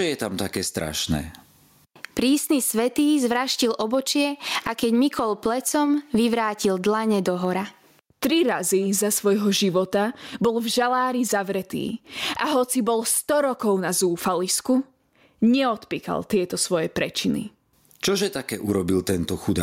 je tam také strašné? Prísny svetý zvraštil obočie a keď mykol plecom, vyvrátil dlane do hora. Tri razy za svojho života bol v žalári zavretý a hoci bol sto rokov na zúfalisku, neodpíkal tieto svoje prečiny. Čože také urobil tento